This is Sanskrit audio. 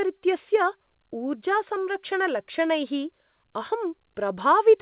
इत्यस्य ऊर्जासंरक्षणलक्षणैः अहं प्रभावितः